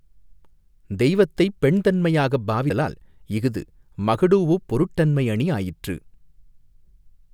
தெய்வத்தைப் பெண் தன்மையாகப் பாவித்துப் பாடுதலால் இஃது மகடூஉப் பொருட்டன்மை அணி ஆயிற்று.